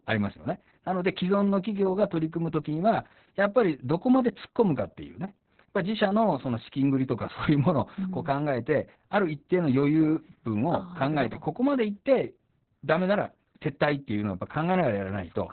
ありますよね。なので既存の企業が取り組むときには、やっぱりどこまで突っ込むかっていうね。やっぱ自社のその資金繰りとかそういうものをこう考えて、ある一定の余裕分を考えて、ここまで行って、ダメなら撤退っていうのはやっぱ考えながらやらないと、